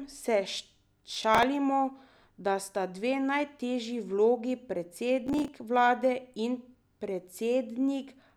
se šalimo, da sta dve najtežji vlogi predsednik vlade in predsednik